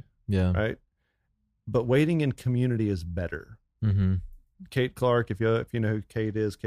Yeah. Right? but waiting in community is better. Mm-hmm. Kate Clark, if you if you know who Kate is,